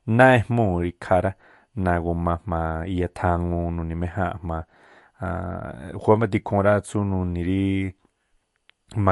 náá ejmúu̱ ikhaa rá, nagu̱ma jma̱a iya thaŋuu, nuni̱ méjáa̱nꞌ jma̱a. a̱a̱nꞌ júwá má tikhuun rá tsú nuni̱ rí